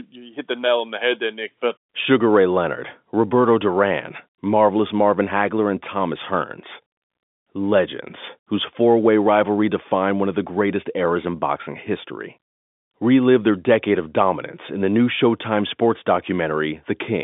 you hit the nail on the head there, Nick. But Sugar Ray Leonard, Roberto Duran, Marvelous Marvin Hagler, and Thomas Hearns legends whose four way rivalry defined one of the greatest eras in boxing history. Relive their decade of dominance in the new Showtime sports documentary, The